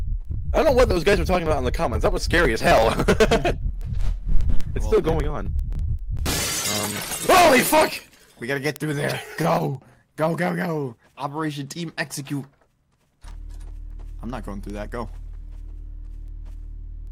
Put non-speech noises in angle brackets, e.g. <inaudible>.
I don't know what those guys were talking about in the comments. That was scary as hell. <laughs> it's well, still going on. Um, Holy fuck! We gotta get through there. Go! Go, go, go! Operation Team Execute. I'm not going through that. Go.